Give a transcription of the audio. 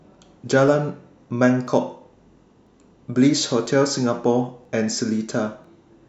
Jalan Mangkok Bliss Hotel Singapore and Seletar